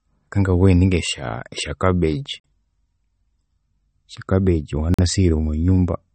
kangabugha indi ngesya esya cabbage. Esya cabbage wanginasihira omwanyumba